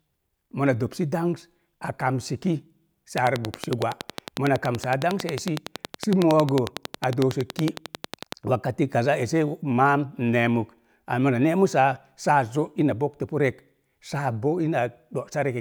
mona dopsi dangs akamsiki, saa re gubsi gwa. Mona kamsaa dangsa esi, sə moogə a doosək ki’ ese maam n neemək, mona neeməsaa, saa zo ina boktə pu rek, saa bo ina ɗo'sa reke